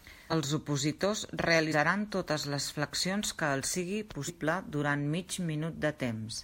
Els opositors realitzaran totes les flexions que els sigui possible durant mig minut de temps.